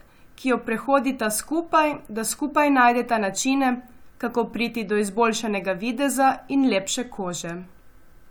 ki jo prehodita skupaj, da skupaj najdeta načine, kako priti do izboljšanega videza in lepše kože.